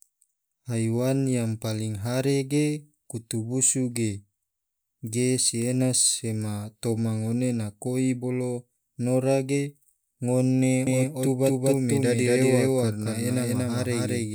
Haiwan yang paling hare ge kutu busu ge, ge si ena toma ngone na koi bolo nora ge ngone otu bato mai dadi rewa, karana ena ma hare ge.